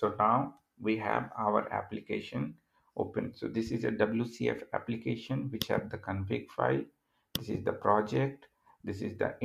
now we have our application open so this is a WCF application which have the config file this is the project this is the